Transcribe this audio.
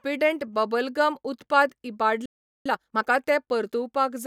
Happydent bubble gum उत्पाद इबाडला, म्हाका तें परतुवपाक